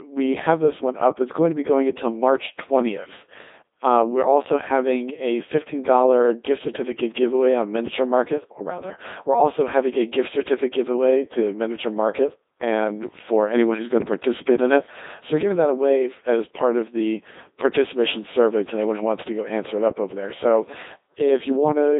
we have this one up. It's going to be going until March 20th. Uh, we're also having a $15 gift certificate giveaway on Miniature Market, or rather, we're also having a gift certificate giveaway to Miniature Market and for anyone who's going to participate in it. So we're giving that away as part of the participation survey to anyone who wants to go answer it up over there. So if you want to